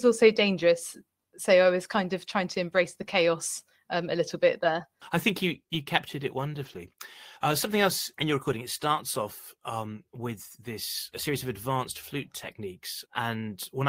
also dangerous. So I was kind of trying to embrace the chaos um, a little bit there. I think you you captured it wonderfully. Uh, something else in your recording, it starts off um, with this series of advanced flute techniques, and when